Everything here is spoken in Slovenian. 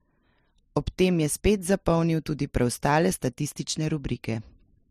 Ob tem je spet zapolnil tudi preostale statistične rubrike.